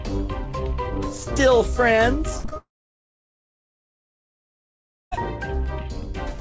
Still friends?